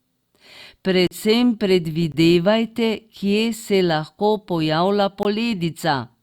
Predvsem predvidevajte, kje se lahko pojavlja poledica.